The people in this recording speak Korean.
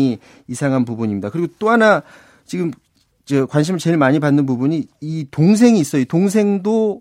이상한 부분입니다. 그리고 또 하나 지금 관심을 제일 많이 받는 부분이 이 동생이 있어요. 이 동생도